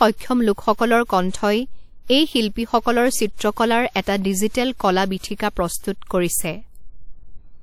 সক্ষম লোকসকলৰ কণ্ঠই এই শিল্পীসকলৰ চিত্ৰকলাৰ এটা ডিজিটেল কলা বিথীকা প্ৰস্তুত কৰিছে।